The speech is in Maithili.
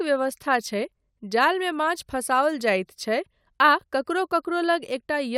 व्यवस्था छै, जालमे माछ फसाओल जाइत छै आ ककरो ककरो लग एकटा